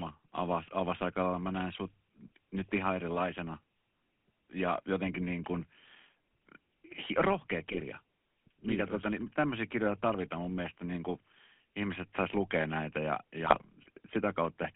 avas, avas aikalailla. Mä näen sut nyt ihan erilaisena ja jotenkin niin kuin rohkea kirja. Mitä tota, niin, tämmöisiä kirjoja tarvitaan mun mielestä niin kuin ihmiset sais lukea näitä ja, ja sitä kautta ehkä